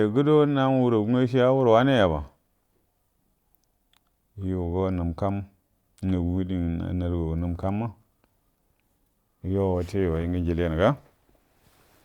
gudo namu hurogungwə nəceye huru wane yaba, yuo go nəm kam yungə dəngo nasu gagu nəm kamma, yuo wate you ay ngə milienga